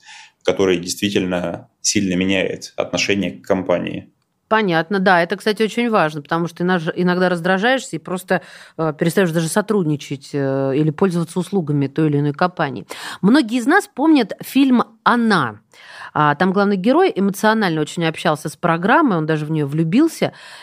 который действительно сильно меняет отношение к компании понятно, да. Это, кстати, очень важно, потому что иногда раздражаешься и просто э, перестаешь даже сотрудничать э, или пользоваться услугами той или иной компании. Многие из нас помнят фильм «Она», а Там главный герой эмоционально очень общался с программой, он даже в нее влюбился.